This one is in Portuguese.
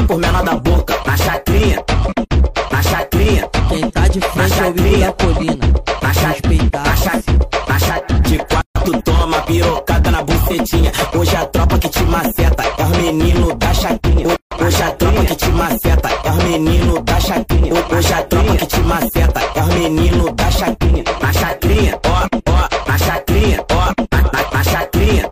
por menor da boca. respeitar. Baixa, de quatro, toma pirocada na bucetinha. Hoje a tropa que te maceta é o menino da chacrinha. Hoje a tropa que te maceta é o menino da chacrinha. Hoje a tropa que te maceta é o menino da chacrinha.